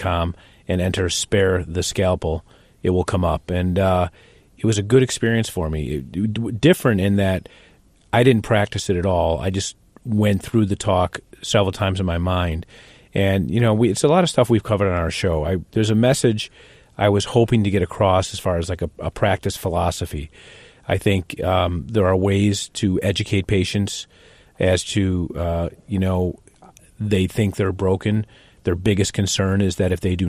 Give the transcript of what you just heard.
and enter Spare the Scalpel, it will come up. And uh, it was a good experience for me. It, different in that I didn't practice it at all. I just went through the talk several times in my mind. And, you know, we, it's a lot of stuff we've covered on our show. I, there's a message – I was hoping to get across as far as like a, a practice philosophy. I think um, there are ways to educate patients as to uh, you know they think they're broken. Their biggest concern is that if they do